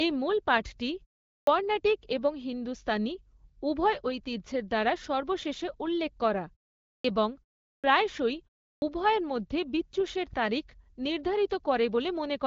এই মূলপাঠটি কর্ণাটিক এবং হিন্দুস্তানি উভয় ঐতিহ্যের দ্বারা সর্বশেষে উল্লেখ করা এবং প্রায়শই উভয়ের মধ্যে বিচ্যুশের তারিখ নির্ধারিত করে বলে মনে